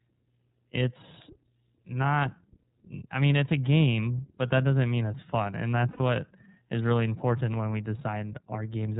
it's not I mean, it's a game, but that doesn't mean it's fun. And that's what is really important when we decide our games